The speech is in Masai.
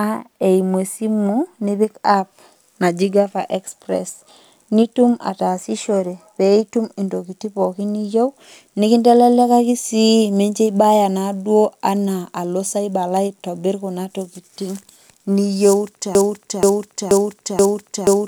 eimu esimu nipi aap naji gava exoress nitum ataashushore pitum pooki toki niyieu nikinteleleki nikincho ibaya alo cyber alo aitobir kuna tokitin niyeuta.